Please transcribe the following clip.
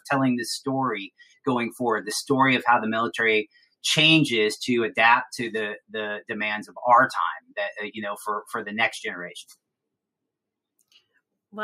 telling this story going forward, the story of how the military changes to adapt to the the demands of our time that uh, you know for for the next generation